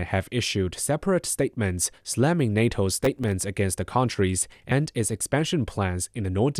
have issued separate statements slamming NATO's statements against the countries and its expansion plans in the Nordic